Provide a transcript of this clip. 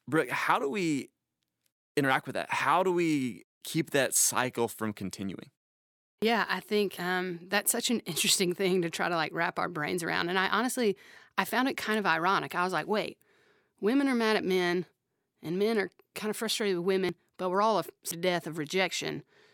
Brooke, how do we interact with that? How do we keep that cycle from continuing? Yeah, I think um, that's such an interesting thing to try to like wrap our brains around. And I honestly, I found it kind of ironic. I was like, wait, women are mad at men, and men are kind of frustrated with women but we're all scared to death of rejection.